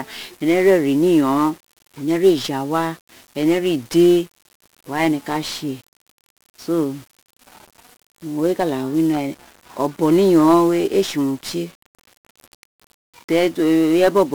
aghan gbé eja wa ene ra idé, owun ẹnẹ ka sé, owo wé ni obon ni iyonghan, then ireyé bobo